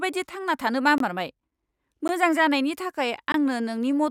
बेबायदि थांना थानो बामारबाय! मोजां जानायनि थाखाय आंनो नोंनि